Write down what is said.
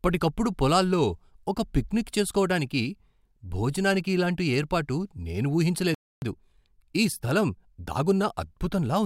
అప్పటికప్పుడు పొలాల్లో ఒక పిక్నిక్ చేస్కోవటానికి, భోజనానికి ఇలాంటి ఏర్పాటు నేను ఊహించలేదు! ఈ స్థలం దాగున్న అద్భుతంలా